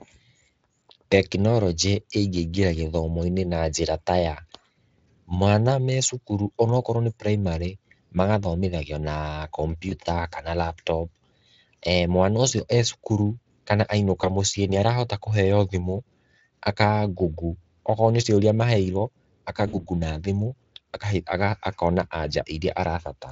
Tekinoronjĩ ĩngĩingĩra gĩthomo-inĩ na njĩra ta ya, mwana me cukuru ona okorwo nĩ primary, magathomithagio na computer kana laptop, mwana ũcio e cukuru kana ainũka muciĩ nĩ arahota kũheo thimũ aka google, okorwo nĩ ciũria maheirwo, aka google na thimũ akona anja iria arabatara.